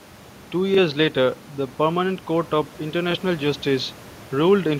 Two years later, the Permanent Court of International Justice ruled in